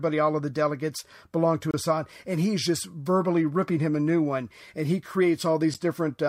all of the delegates belong to Assad. And he's just verbally ripping him a new one. And he creates all these different